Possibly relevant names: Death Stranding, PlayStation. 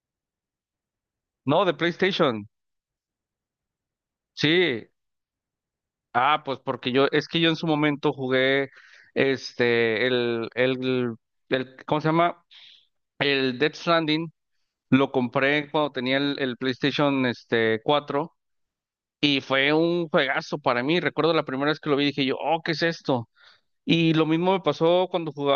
no, de PlayStation, sí, Ah, pues porque yo, es que yo en su momento jugué este, el, el, el, ¿cómo se llama? El Death Stranding, lo compré cuando tenía el, el PlayStation este, 4 y fue un juegazo para mí. Recuerdo la primera vez que lo vi dije yo, oh, ¿qué es esto? Y lo mismo me pasó cuando